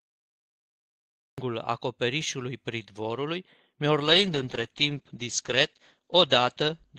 lungul acoperișului pridvorului, miorlăind între timp discret, o dată, de